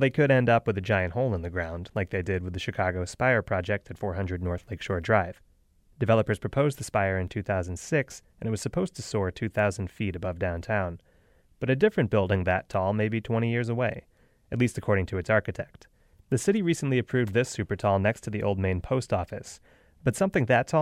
they could end up with a giant hole in the ground like they did with the Chicago Spire project at 400 North Lakeshore Drive. Developers proposed the Spire in 2006 and it was supposed to soar 2000 feet above downtown. But a different building that tall may be 20 years away, at least according to its architect. The city recently approved this super tall next to the old main post office, but something that